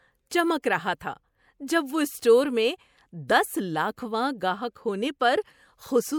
چمک رہا تھا جب وہ اسٹور میں دس لاکھ واں گاہک ہونے پر خصوصی